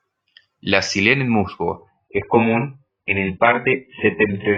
La "Silene musgo" es común en el parte septentrional